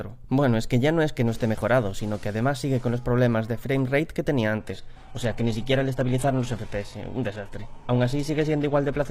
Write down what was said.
Bueno, es que ya no es que no esté mejorado, sino que además sigue con los problemas de frame rate que tenía antes, o sea que ni siquiera le estabilizaron los FPS, un desastre. Aún así sigue siendo igual de